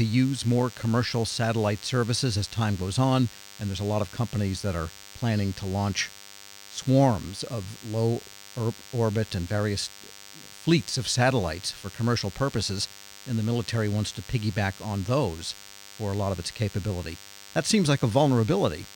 use more commercial satellite services as time goes on, and there's a lot of companies that are planning to launch swarms of low orbit and various you know, fleets of satellites for commercial purposes, and the military wants to piggyback on those for a lot of its capability. That seems like a vulnerability.